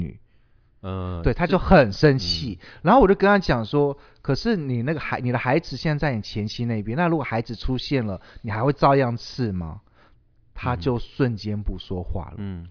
女。嗯，对，他就很生气，然后我就跟他讲说，可是你那个孩，你的孩子现在在你前妻那边，那如果孩子出现了，你还会照样刺吗？他就瞬间不说话了。嗯，